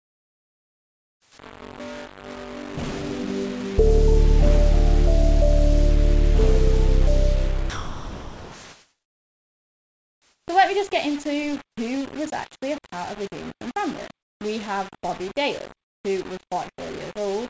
So let me just get into who was actually a part of the Jamison family. We have Bobby Dale, who was 44 years old,